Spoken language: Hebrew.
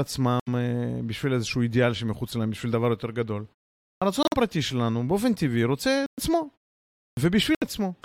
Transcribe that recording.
עצמם uh, בשביל איזשהו אידיאל שמחוץ להם, בשביל דבר יותר גדול. הרצון הפרטי שלנו באופן טבעי רוצה עצמו, ובשביל עצמו.